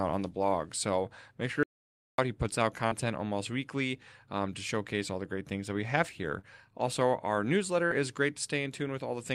out on the blog. So make sure out. He puts out content almost weekly um, to showcase all the great things that we have here. Also, our newsletter is great to stay in tune with all the things